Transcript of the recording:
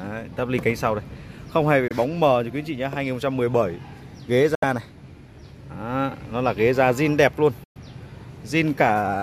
Đấy, táp ly cánh sau đây không hề bị bóng mờ cho quý chị nhá 2017 ghế da này Đó, nó là ghế da zin đẹp luôn zin cả